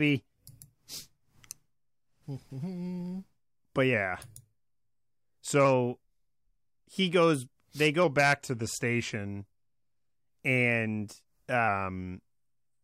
but yeah. So he goes they go back to the station and um